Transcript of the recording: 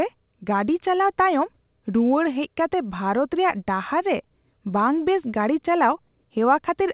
ᱜᱟᱹᱰᱤ ᱪᱟᱞᱟᱣ ᱛᱟᱭᱚᱢ, ᱨᱩᱣᱟᱹᱲ ᱦᱮᱡ ᱠᱟᱛᱮ ᱵᱷᱟᱨᱚᱛ ᱨᱮᱭᱟᱜ ᱰᱟᱦᱟᱨ ᱨᱮ ᱵᱟᱝᱵᱮᱥ ᱜᱟᱹᱰᱤ ᱪᱟᱞᱟᱣ ᱦᱮᱣᱟ ᱠᱷᱟᱹᱛᱤᱨ